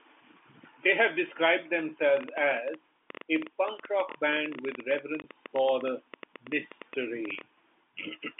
They have described themselves as ...a punk rock band with reverence for the Mystery.